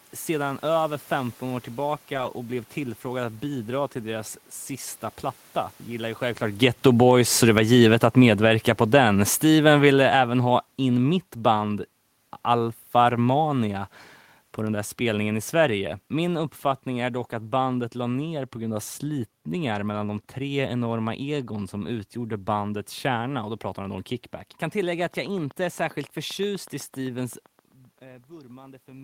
sedan över 15 år tillbaka och blev tillfrågad att bidra till deras sista platta. Gillar ju självklart Ghetto Boys, så det var givet att medverka på den. Steven ville även ha in mitt band Alfarmania på den där spelningen i Sverige. Min uppfattning är dock att bandet la ner på grund av slitningar mellan de tre enorma egon som utgjorde bandets kärna och då pratar han om kickback. Kan tillägga att jag inte är särskilt förtjust i Stevens eh, vurmande för